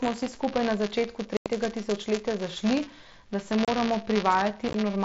smo vsi skupaj na začetku tretjega tisočletja zašli, da se moramo privajati